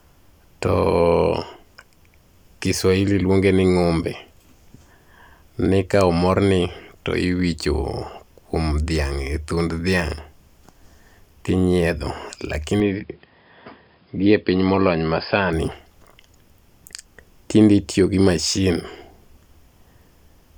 to Kiswahili luonge ni Ng'ombe. Ne ikawo morni to iwicho kuom dhiang' e thund dhiang' lakini gi e piny molony masani tindie itiyo gi masin.